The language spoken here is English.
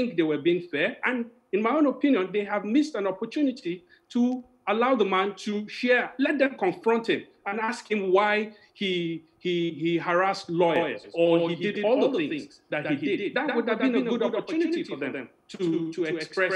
think they were being fair. And in my own opinion, they have missed an opportunity to allow the man to share, let them confront him and ask him why he, he, he harassed lawyers or he did all the things that he did. That would have been a good opportunity for them to, to express